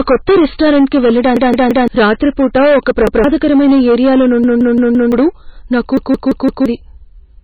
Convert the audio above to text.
కొత్త రెస్టారెంట్కి వెళ్ళటానికి రాత్రిపూట ఒక ప్రమాదకరమైన ఏరియాలో నుండి నడుస్తున్నప్పుడు నాకు భయమేసింది.